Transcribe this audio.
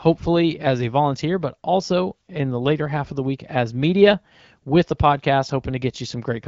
hopefully as a volunteer, but also in the later half of the week as media with the podcast, hoping to get you some great